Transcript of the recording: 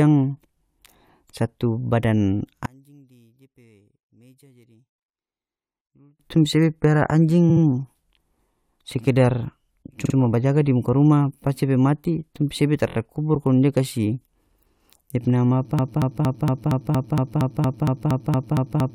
pajang satu badan anjing di dia pe meja jadi dulu tu tong pe sebe piara anjing sekedar cuma ba jaga di muka rumah pas depe mati tong pe sebe tara kubur kong dia kasi depe nama apa kong